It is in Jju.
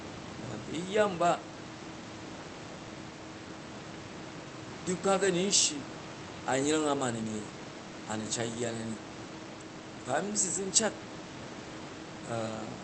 ma ku̱ yu yya a̱mi ba du̱kpak a̱ nu n shyi an yreng a ma ni ni a nu cat yya na zi, nkpa a̱n byyi zu cat